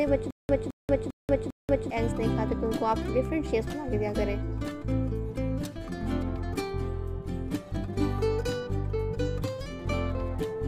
बच्चे एग्स नहीं खाते तो उनको आप डिफरेंट शेप्स बना के दिया करें